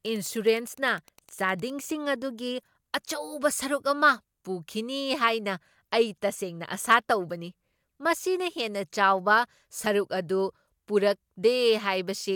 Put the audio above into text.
ꯏꯟꯁꯨꯔꯦꯟꯁꯅ ꯆꯥꯗꯤꯡꯁꯤꯡ ꯑꯗꯨꯒꯤ ꯑꯆꯧꯕ ꯁꯔꯨꯛ ꯑꯃ ꯄꯨꯈꯤꯅꯤ ꯍꯥꯏꯅ ꯑꯩ ꯇꯁꯦꯡꯅ ꯑꯥꯁꯥ ꯇꯧꯕꯅꯤ꯫ ꯃꯁꯤꯅ ꯍꯦꯟꯅ ꯆꯥꯎꯕ ꯁꯔꯨꯛ ꯑꯗꯨ ꯄꯨꯔꯛꯗꯦ ꯍꯥꯏꯁꯤ